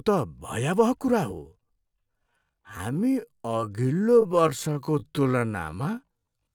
त भयावह कुरा हो! हामी अघिल्लो वर्षको तुलनामा